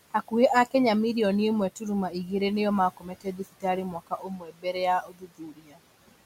Hakuhĩ akenya milioni ĩmwe turuma igĩrĩ nĩo makomete thibitarĩ mwaka ũmwe mbere ya ũthuthuria